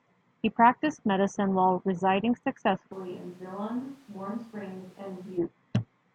He practiced medicine while residing successively in Dillon, Warm Springs, and Butte.